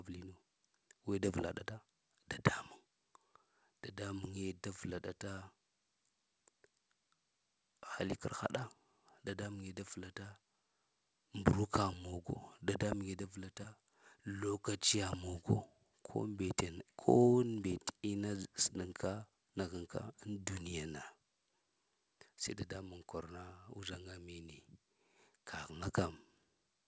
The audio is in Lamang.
avlinu we da vla ɗata. Dadamu dadamuŋe da vla ɗata hali karhaɗa. Dadamuŋe da vlaɗata mbruka mogo, dadamuŋe da vla ɗata lokaciya mogo, ko mbete ko mbete ina senəka, neheŋka ŋ doniya na se dadamuŋ kor na uzhaŋa mene, kagh na kəm